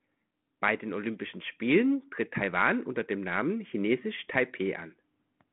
Bei den Olympischen Spielen tritt Taiwan unter dem Namen „Chinesisch Taipeh“ an.